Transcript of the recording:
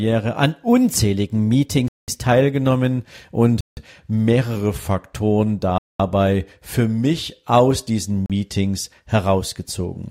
Karriere an unzähligen Meetings teilgenommen und mehrere Faktoren dabei für mich aus diesen Meetings herausgezogen.